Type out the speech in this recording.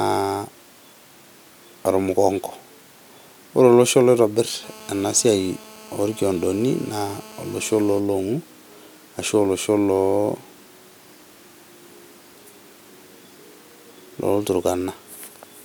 ormukongo. Ore olosho loitobir ena siai orkiodoni naa olosho lolongu arashu olosho loo loorturkana.